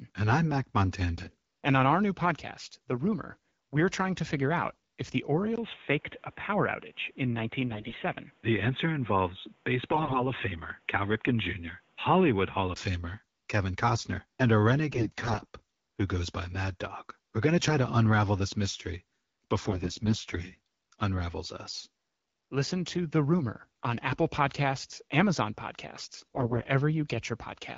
And I'm Mac Montandon. And on our new podcast, The Rumor, we're trying to figure out if the Orioles faked a power outage in 1997. The answer involves Baseball Hall of Famer Cal Ripken Jr., Hollywood Hall of Famer Kevin Costner, and a renegade cop who goes by Mad Dog. We're going to try to unravel this mystery before this mystery unravels us. Listen to The Rumor on Apple Podcasts, Amazon Podcasts, or wherever you get your podcasts.